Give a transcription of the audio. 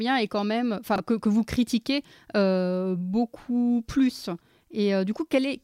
bien, est quand même, enfin, que, vous critiquez beaucoup plus. Et du coup, quel est,